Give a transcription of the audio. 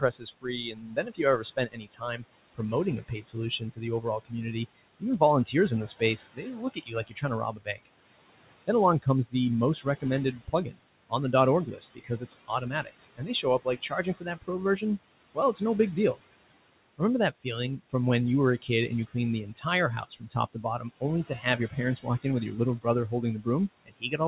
is free, and then if you ever spent any time promoting a paid solution to the overall community, even volunteers in the space, they look at you like you're trying to rob a bank. Then along comes the most recommended plugin on the .org list because it's Automattic's, and they show up like charging for that pro version? Well, it's no big deal. Remember that feeling from when you were a kid and you cleaned the entire house from top to bottom only to have your parents walk in with your little brother holding the broom and he got all the